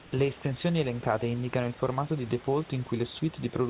Le estensioni elencate indicano il formato di default in cui le suite di